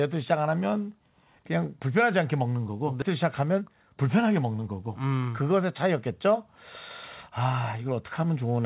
다이어트 시작 안 하면 그냥 불편하지 않게 먹는 거고 다이어트 시작하면 불편하게 먹는 거고 음. 그것의 차이였겠죠. 아 이걸 어떻게 하면